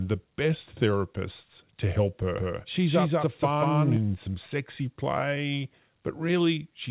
the best therapists to help her. She's up to fun in some sexy play, but really, she